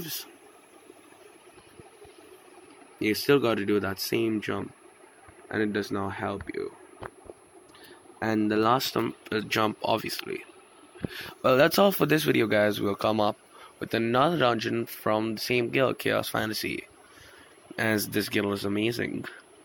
you still got to do that same jump and it does not help you and the last jump, uh, jump obviously well that's all for this video guys we'll come up with another dungeon from the same guild chaoz fantasy as this guild is amazing